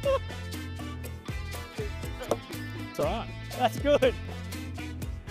That's all right. That's good.